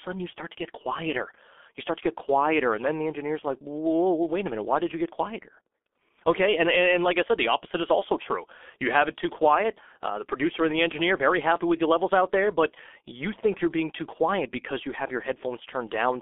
sudden you start to get quieter. You start to get quieter, and then the engineer's like, whoa, wait a minute, why did you get quieter? Okay, and, and, and, like I said, the opposite is also true. You have it too quiet. Uh, the producer and the engineer very happy with your levels out there, but you think you're being too quiet because you have your headphones turned down